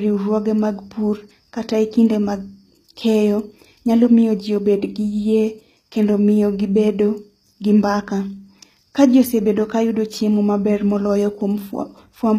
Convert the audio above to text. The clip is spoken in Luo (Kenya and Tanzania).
riwruoge mag pur kata e kinde mag keyo nyalo miyo ji obed gi yie kendo miyo gi bedo gi mbaka. Ka ji osebedo ka yudo chiemo maber moloyo fwambo